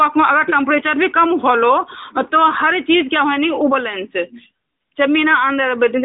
पांच प्रतिशत होंदी, कम वसा वालू दूध जैमा वसा की मात्र दो प्रतिशत वे सी कम होंदी और वसा रहित दूध जैते